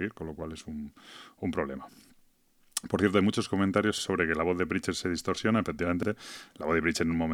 con lo cual es un, un problema. Por cierto, hay muchos comentarios sobre que la voz de Bridger se distorsiona. Efectivamente, la voz de Bridger en un